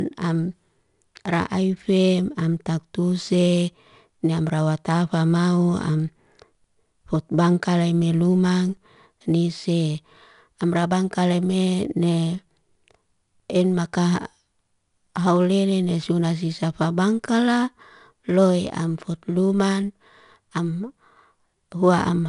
am ra aife, am taktuse ni amra watafa mau am hot bangkala melumang nise. Amra bangkalai me ne, en maka halele ni suna sisa fabangkala, loy am fut luman am hua am